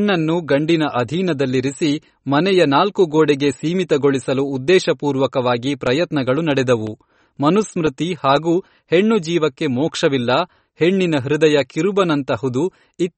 ಹೆಣ್ಣನ್ನು ಗಂಡಿನ ಅಧೀನದಲ್ಲಿರಿಸಿ ಮನೆಯ ನಾಲ್ಕು ಗೋಡೆಗೆ ಸೀಮಿತಗೊಳಿಸಲು ಉದ್ದೇಶಪೂರ್ವಕವಾಗಿ ಪ್ರಯತ್ನಗಳು ನಡೆದವು ಮನುಸ್ಮೃತಿ ಹಾಗು ಹೆಣ್ಣು ಜೀವಕ್ಕೆ ಮೋಕ್ಷವಿಲ್ಲ ಹೆಣ್ಣಿನ ಹೃದಯ ಕಿರುಬನಂತಹುದು